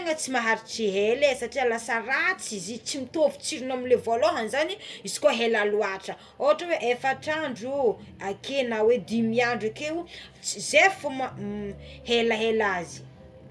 tsy maharitra elé satria lasa ratsy izy tsy mitovy tsirony amin'ny ilay voalohany zany izy ko hela loatra oatra oe efatr'andro akeo na oé dimy andro akeo tsy zay fogna ma helaela azy.